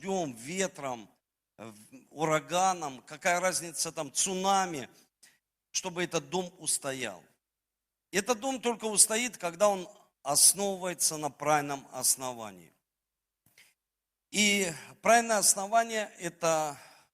дождем, ветром, э, ураганом, какая разница там, цунами, чтобы этот дом устоял. этот дом только устоит, когда он основывается на правильном основании. И правильное основание – это